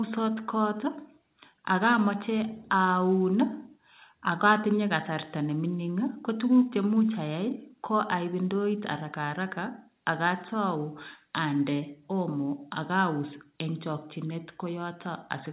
musoot got ii ak amache aun ii, ak atinye kasarta ne mining ii, ko tukuk che much ayai ii, ko aip ndoit harakaharaka ak atou ande Omo ak aus eng chokchinet koyoto